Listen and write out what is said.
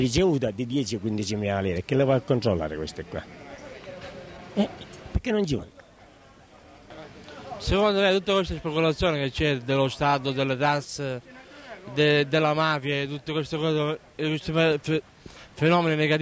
ricevuta di 10-15 mila lire, che le va a controllare queste qua? Eh, perché non ci vanno? Secondo lei tutta questa speculazione che c'è dello Stato, delle tasse, de, della mafia e tutti eh, questi fenomeni negativi